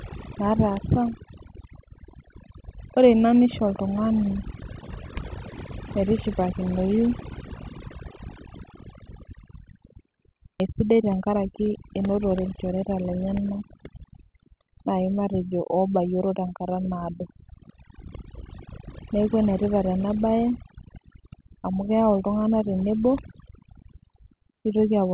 naataasa ore ina nisho oltung'ani metishipakinoi esidai tenkaraki enotore ilchoreta lenyenak naai matejo oobayioro tenkata naado neeku enetipata ena baye amu keyau iltung'anak tenebo.